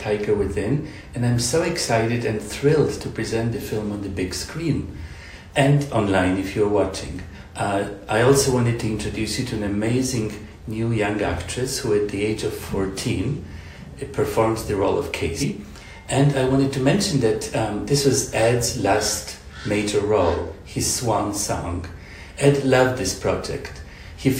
Tiger Within, and I'm so excited and thrilled to present the film on the big screen and online if you're watching. Uh, I also wanted to introduce you to an amazing new young actress who, at the age of 14, uh, performs the role of Casey. And I wanted to mention that um, this was Ed's last major role, his swan song. Ed loved this project. He